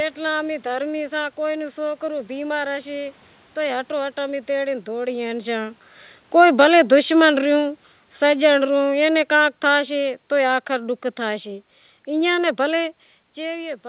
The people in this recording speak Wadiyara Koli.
ایتلا دھرمی ساں کہ کوئی رو سوکرو بیمار ہائیسے تو ئی امیں اٹو اٹ تیڑے دہوڑی ہلشاں، کوئی بھلویں دشمن ریوں، سنجنڑ ریوں اینا کانک تھیسے تو آخر ڈوکھ تھیشے، ایئاں ری بھلیں